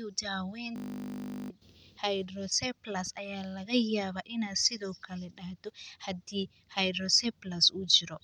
daawaynta hydrocephalus ayaa laga yaabaa inay sidoo kale dhacdo haddii hydrocephalus uu jiro.